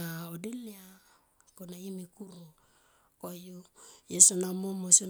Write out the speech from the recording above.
odilia kona ime kuro koyu yosona mom moyo sona